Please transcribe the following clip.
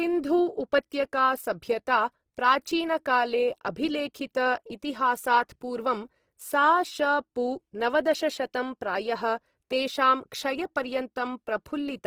सिन्धु उपत्यका सभ्यता, प्राचीनकाले अभिलेखित इतिहासात् पूर्वं सा.श.पू. नवदशशतं प्रायः तेषां क्षयपर्यन्तं प्रफुल्लिता।